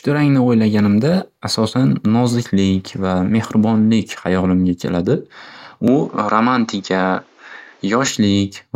rangni o'ylaganimda asosan noziklik va mehribonlik hayolimga keladi. U romantika, yoshlik